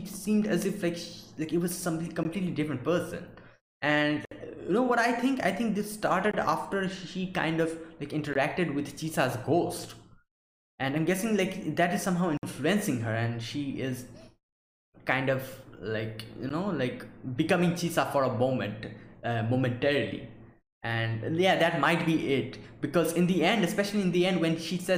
it seemed as if like she, like it was something completely different person. And you know what I think? I think this started after she kind of like interacted with Chisa's ghost, and I'm guessing like that is somehow influencing her, and she is kind of like you know like becoming Chisa for a moment, uh, momentarily and yeah that might be it because in the end especially in the end when she says